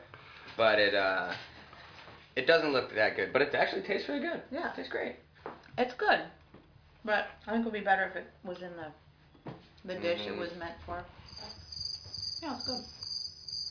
but it uh, it doesn't look that good. But it actually tastes really good. Yeah, it tastes great. It's good, but I think it would be better if it was in the the dish mm -hmm. it mm-hmm. was meant for. Yeah, it's good.